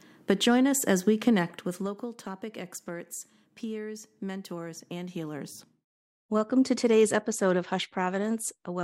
But join us as we connect with local topic experts, peers, mentors, and healers. Welcome to today's episode of Hush Providence, a